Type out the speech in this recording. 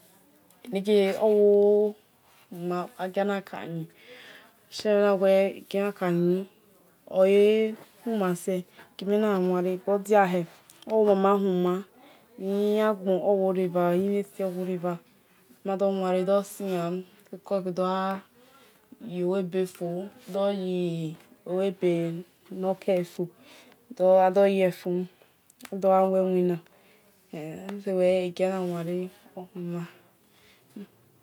egianoka yin owo mama huma uyin mhi agbo owore bha uyi mhi esi rebha manu dor wanre dor sian makue bhe dor yin owebe fo akue ghi dor yi oweba nokele fo dor iyue fo dogha wel iwina oni shie na wanre ohuma